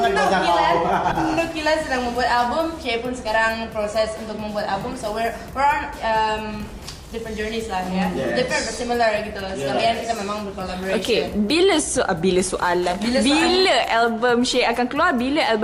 kita sedang membuat album. Kay pun sekarang proses untuk membuat album. So we're we're on um, different journeys lah ya. Yeah? Mm, yes. Different but similar gitu loh. Sekalian yes. kita memang berkolaborasi. Okay, bila so ah, bila soalan. Bila, bila soalan. album Shay akan keluar? Bila album